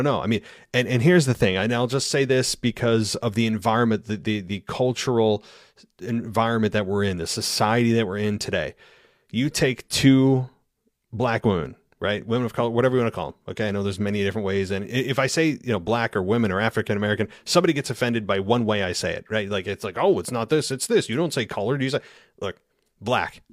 know. I mean, and, and here's the thing, and I'll just say this because of the environment, the, the, the cultural environment that we're in, the society that we're in today. You take two black women, right? Women of color, whatever you want to call them. Okay, I know there's many different ways, and if I say you know black or women or African American, somebody gets offended by one way I say it, right? Like it's like oh, it's not this, it's this. You don't say do You say look, black.